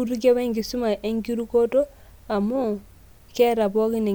inkutukie wenkisuma enkirukoto, amu keeta pookin